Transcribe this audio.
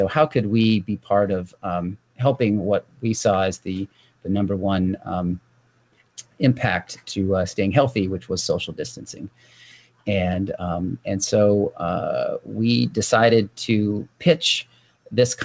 how could we be part of um, helping what we saw as the, the number one um, impact to uh, staying healthy, which was social distancing. And, um, and so uh, we decided to pitch this